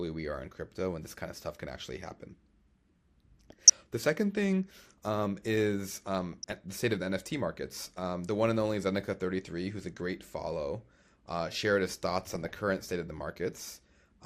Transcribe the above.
we are in crypto and this kind of stuff can actually happen. The second thing um, is um, the state of the NFT markets. Um, the one and only Zeneca 33 who's a great follow, uh, shared his thoughts on the current state of the markets.